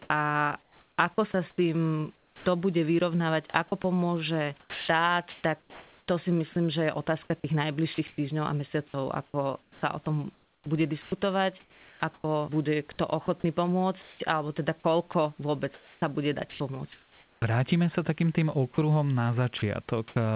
a ako sa s tým, kto bude vyrovnávať, ako pomôže štát, tak to si myslím, že je otázka tých najbližších týždňov a mesiacov, ako sa o tom bude diskutovať, ako bude kto ochotný pomôcť, alebo teda koľko vôbec sa bude dať pomôcť. Vrátime sa takým tým okruhom na začiatok,